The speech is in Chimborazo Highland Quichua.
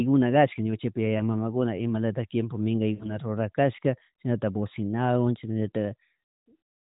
minkakunakashka ñuchapi mamakuna imalatak tiempo minkakuna runakashka shinata bocinawan chyanata